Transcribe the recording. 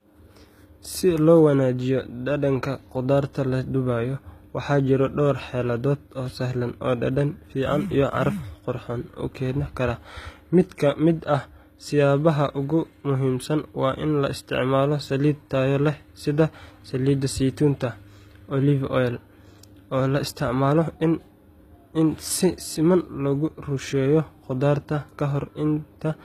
Si loo waanajiyo dhadhanka khudaarta la dubay, waxaa jira dhowr xeeladood oo sahlan oo dhadhan fiican iyo caraf qurxoon u keeni kara:Mid ka mid ah siyaabaha ugu muhiimsan waa in la isticmaalo saliid tayo leh sida saliid saytuun olive oil, oo loo isticmaalo in si siman loogu rusheeyo khudaarta ka hor inta